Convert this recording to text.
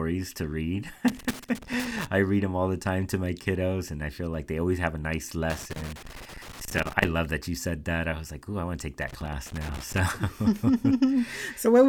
stories to read. I read them all the time to my kiddos and I feel like they always have a nice lesson. So I love that you said that. I was like, ooh, I want to take that class now. So, so what